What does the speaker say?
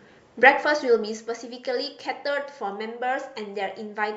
breakfast will be specially catered for members and their invited